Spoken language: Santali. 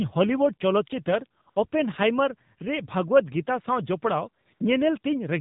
ᱦᱚᱞᱤᱣᱩᱰ ᱪᱚᱞᱚᱛ ᱪᱤᱛᱟᱹᱨ "ᱳᱯᱮᱱᱦᱟᱭᱢᱟᱨ" ᱨᱮ ᱵᱷᱟᱜᱽᱵᱟᱫ ᱜᱤᱛᱟ ᱥᱟᱣ ᱡᱚᱯᱲᱟᱣ ᱧᱮᱱᱮᱞ ᱛᱮᱧ